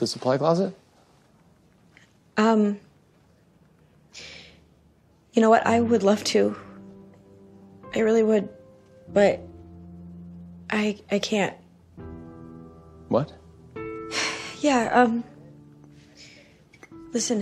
the supply closet? Um, you know what? I would love to. I really would. But I I can't. What? Yeah, um Listen,